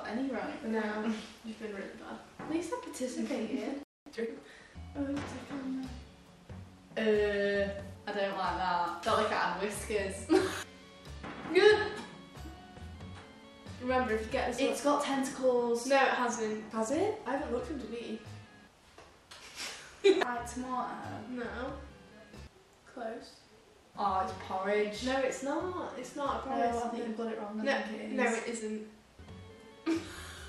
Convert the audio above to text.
any right. No, you've been really bad. At least I participated. True. Oh, it's like on Uh, I don't like that. Felt like I had whiskers. Good. Remember, if you get this, it's got tentacles. No, it hasn't. Has it? I haven't looked into me. like tomato. No. Close. Oh, it's porridge. No, it's not. It's not a porridge. No, I think you've got it wrong. no, no, it isn't. Can